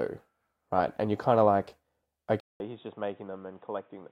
right? And you're kind of like, okay, he's just making them and collecting them.